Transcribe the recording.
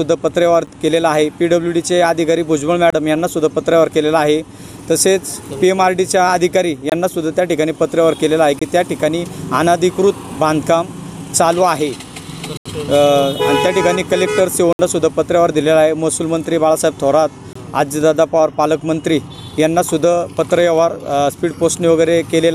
पत्रव्यवहार केलेला आहे पी डब्ल्यू डीचे अधिकारी भुजबळ मॅडम यांनासुद्धा पत्रव्यवहार केलेला आहे तसेच पी एम आर डीच्या अधिकारी यांनासुद्धा त्या ठिकाणी पत्रव्यवहार केलेला आहे की त्या ठिकाणी अनधिकृत बांधकाम चालू आहे आणि त्या ठिकाणी कलेक्टर सिवंडासुद्धा पत्रव्यवहार दिलेला आहे महसूल मंत्री बाळासाहेब थोरात आजीदादा पवार पालकमंत्री यांनासुद्धा पत्रव्यवहार स्पीड पोस्टने वगैरे केलेला